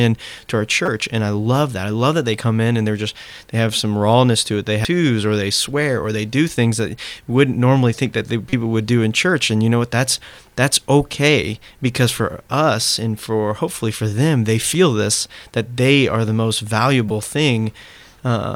in to our church and i love that i love that they come in and they're just they have some rawness to it they have tattoos or they swear or they do things that wouldn't normally think that people would do in church and you know what that's that's okay because for us and for hopefully for them they feel this that they are the most valuable thing uh,